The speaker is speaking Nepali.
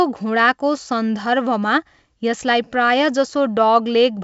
घुँडाको सन्दर्भमा यसलाई प्रायजसो 'डगलेग'